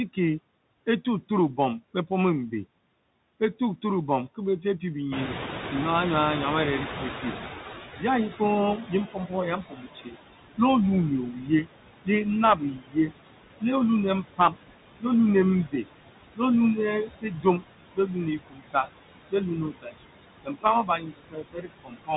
kikie, ethotoro bom beh pomu mbe, ethotoroh bom beh pie pie benyin enyam nyom avee enekil béy pie. bianyie kpo yie mpompom eya mpomuchie, les Ohmni owerien, leh enab eve, le oun ehh mpam le din e mbe, le lume idum, le lumii kumtak, le omni odajie bem pam ebah nyie tse tse tse erikie pom pom